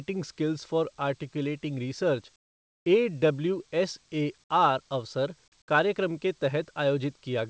writing skills for articulating research AWSAR अवसर कार्यक्रम के तहत आयोजित किया